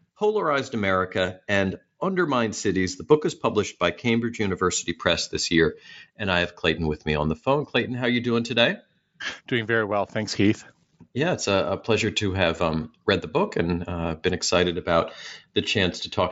Polarized America and Undermined Cities. The book is published by Cambridge University Press this year, and I have Clayton with me on the phone. Clayton, how are you doing today? Doing very well. Thanks, Heath. Yeah, it's a, a pleasure to have um, read the book and uh, been excited about the chance to talk